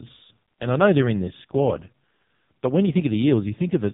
and I know they're in this squad. But when you think of the Eels, you think of a,